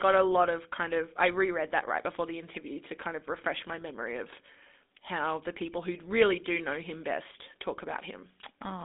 got a lot of kind of, I reread that right before the interview to kind of refresh my memory of how the people who really do know him best talk about him. Oh,